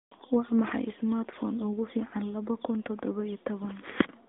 waa maxay smartphone ugu fiican laba kun iyo toddoba iyo toban